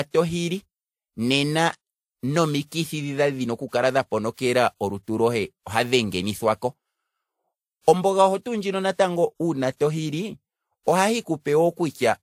to hili nena nomikithi dhi dhali dhina oku kala dha ponokela olutu lohe ohadhi engenithwako. Omboga oho tuu ndjino natango uuna to hili, ohahi kupewo kutya,